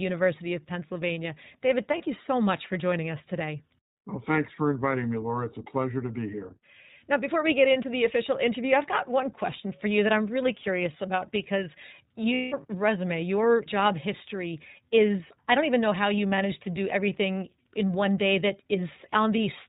University of Pennsylvania. David, thank you so much for joining us today. Well, thanks for inviting me, Laura. It's a pleasure to be here. Now, before we get into the official interview, I've got one question for you that I'm really curious about because your resume, your job history is, I don't even know how you managed to do everything in one day that is on the